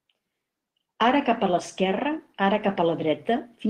Ara cap a l'esquerra, ara cap a la dreta,